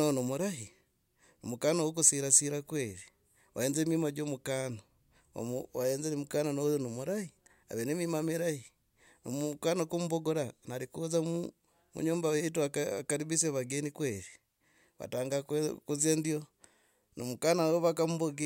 uno nomurahi? Omukana wo kusirasiranomurahi ave no mima mirahi. omukana nukumbugura nakikudza munyumba yetu akaribishe wageni kweli vatanga kudzia ndio no omukana vave vakambukilidza.